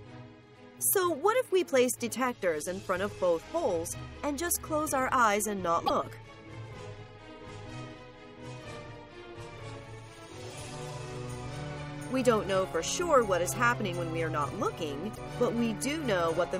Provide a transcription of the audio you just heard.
So what if we place detectors in front of both holes and just close our eyes and not look? We don't know for sure what is happening when we are not looking, but we do know what the